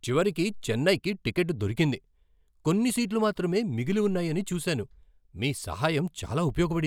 చివరికి చెన్నైకి టిక్కెట్టు దొరికింది. కొన్ని సీట్లు మాత్రమే మిగిలి ఉన్నాయని చూశాను. మీ సహాయం చాలా ఉపయోగపడింది